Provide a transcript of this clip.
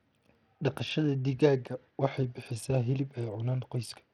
Dhaqashada digaaga waxay bixisaa hilib ay cunaan qoyska.